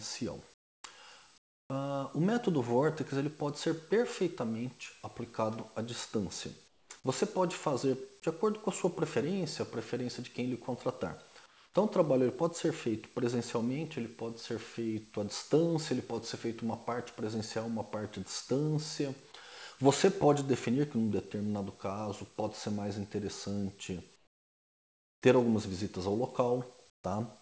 presencial. Uh, o método Vortex ele pode ser perfeitamente aplicado à distância. Você pode fazer de acordo com a sua preferência, a preferência de quem lhe contratar. Então, o trabalho ele pode ser feito presencialmente, ele pode ser feito à distância, ele pode ser feito uma parte presencial, uma parte à distância. Você pode definir que, num determinado caso, pode ser mais interessante ter algumas visitas ao local, tá?